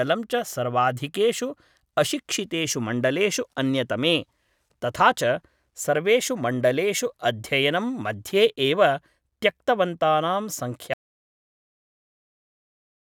च सर्वाधिकेषु अशिक्षितेषु मण्डलेषु अन्यतमे, तथा च सर्वेषु मण्डलेषु अध्ययनं मध्ये एव त्यक्तवन्तानां सङ्ख्यायाः